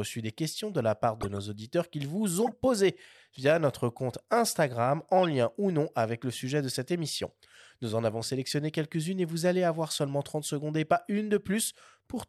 reçu des questions de la part de nos auditeurs qu'ils vous ont posées via notre compte Instagram en lien ou non avec le sujet de cette émission. Nous en avons sélectionné quelques-unes et vous allez avoir seulement 30 secondes et pas une de plus pour